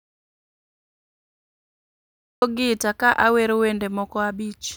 gita ka awero wende moko abich